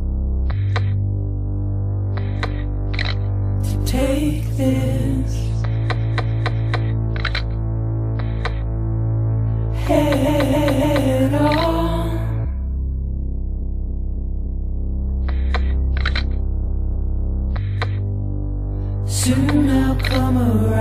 to Take this head on. Soon I'll come around.